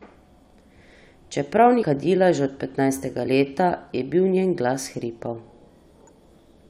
Čeprav ni kadila že od petnajstega leta, je bil njen glas hripav.